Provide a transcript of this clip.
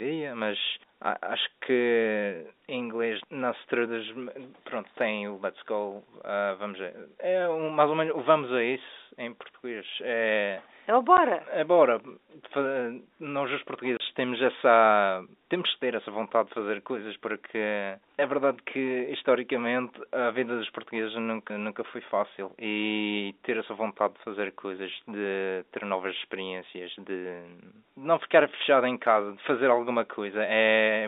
dia, mas acho que em inglês não se traduz. Pronto, tem o let's go, uh, vamos a, É um, mais ou menos o vamos a isso em português. É é bora? É bora. nós os portugueses temos essa temos que ter essa vontade de fazer coisas porque é verdade que historicamente a vida dos portugueses nunca nunca foi fácil e ter essa vontade de fazer coisas, de ter novas experiências, de não ficar fechado em casa, de fazer alguma coisa é